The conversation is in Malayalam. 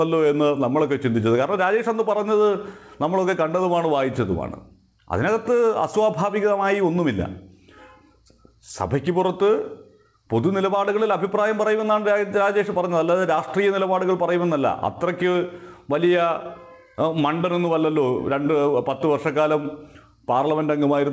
വന്നല്ലോ എന്ന് നമ്മളൊക്കെ ചിന്തിച്ചത് കാരണം രാജേഷ് അന്ന് പറഞ്ഞത് നമ്മളൊക്കെ കണ്ടതുമാണ് വായിച്ചതുമാണ് അതിനകത്ത് അസ്വാഭാവികമായി ഒന്നുമില്ല സഭയ്ക്ക് പുറത്ത് പൊതു നിലപാടുകളിൽ അഭിപ്രായം പറയുമെന്നാണ് രാജേഷ് പറഞ്ഞത് അല്ലാതെ രാഷ്ട്രീയ നിലപാടുകൾ പറയുമെന്നല്ല അത്രയ്ക്ക് വലിയ മണ്ടനൊന്നും അല്ലല്ലോ രണ്ട് പത്ത് വർഷക്കാലം പാർലമെൻ്റ് അംഗമായിരുന്നു